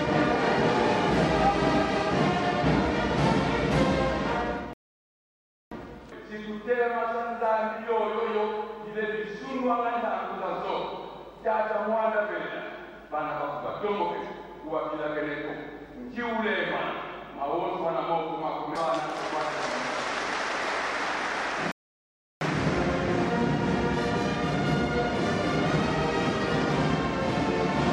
tata mwana pena bana bakuba kyombo pe kuwakila njiulema mawozi wana moko makumana